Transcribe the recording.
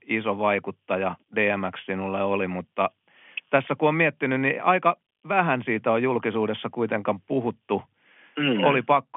iso vaikuttaja DMX sinulle oli, mutta tässä kun on miettinyt, niin aika vähän siitä on julkisuudessa kuitenkaan puhuttu. Mm. Oli pakko